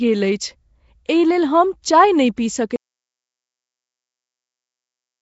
गेल अछि एहिलेल हम चाय नहि पी सकैत